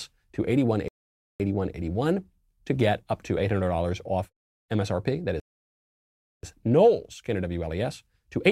to 818181 to get up to $800 off MSRP. That is Knowles, K-N-O-W-L-E-S, to